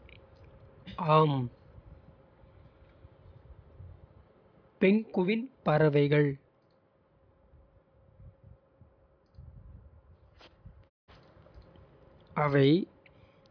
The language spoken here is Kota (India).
ஆம் பெங்குவின் பறவைகள் அவை